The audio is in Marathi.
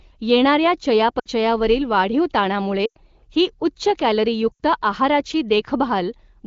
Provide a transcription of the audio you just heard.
येणाऱ्या चयापचयावरील वाढीव ताणामुळे ही उच्च कॅलरीयुक्त आहाराची देखभाल